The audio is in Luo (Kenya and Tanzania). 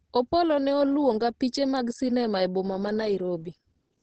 Opolo ne oluonga piche mag sinema e boma ma Nairobi